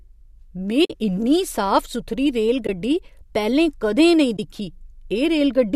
में इन्नी साफ सुथरी रेलगड्डी पैह्‌लें कदें नेईं दिक्खी ! एह् रेलगड्डी